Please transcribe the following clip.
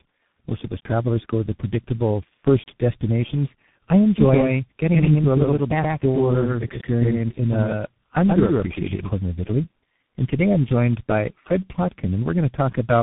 Most of us travelers go to the predictable first destinations. I enjoy getting into a little backdoor experience in a underappreciated corner of Italy. And today I'm joined by Fred Plotkin, and we're going to talk about